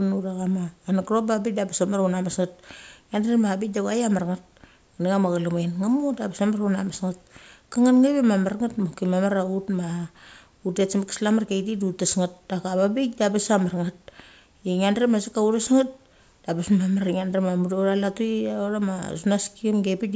ura chama nechop bab bik da bes mamar auna mes nget. Ngia drem ia bik da choia mar nget ngene chama chelemen ngemo da bes a mar ia tuna mes nget. Kenget ngave ma mamar nget choki mamar ut ma utet smekama slamerki cheipik da uthes nget. Daka ava bik da bes a mar nget. Ngia drem ia asik ka uthes nget abes mamar ngia drem ia mudu aucha auchama sunaski vehemgi giapik de